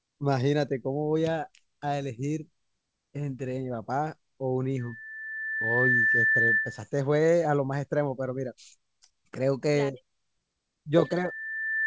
Imagínate, ¿cómo voy a, a elegir entre mi papá o un hijo? Hoy empezaste fue a lo más extremo, pero mira, creo que, Dale. yo creo,